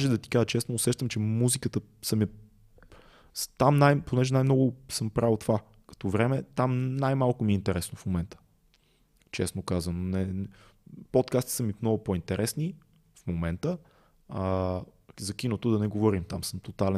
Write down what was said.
да ти кажа честно, усещам, че музиката съм е... Там най, понеже най-много съм правил това като време, там най-малко ми е интересно в момента. Честно казвам. Не, подкасти са ми много по-интересни в момента. А, за киното да не говорим. Там съм тотален